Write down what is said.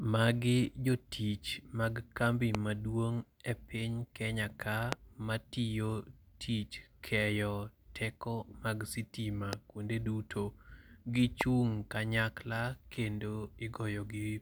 Magi jotich mag kambi maduong' e piny Kenya ka matiyo tich keyo teko mar sitima kuonde duto. Gichung' kanyakla kendo igoyogi